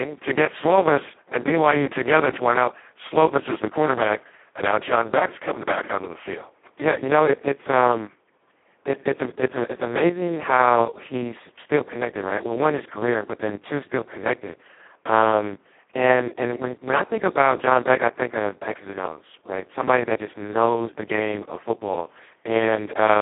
to get Slovis and BYU together to where now Slovis is the quarterback, and now John Beck's coming back onto the field. Yeah, you know, it, it's. Um it's it's a, it's a, it's amazing how he's still connected, right? Well, one his career, but then two still connected. Um, and and when when I think about John Beck, I think of X's and O's, right? Somebody that just knows the game of football. And